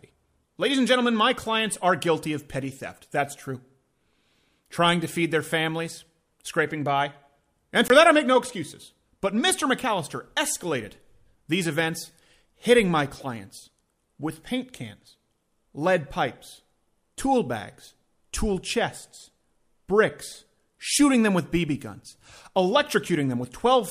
Ladies and gentlemen, my clients are guilty of petty theft. That's true trying to feed their families, scraping by. And for that, I make no excuses. But Mr. McAllister escalated these events, hitting my clients with paint cans, lead pipes, tool bags, tool chests, bricks, shooting them with BB guns, electrocuting them with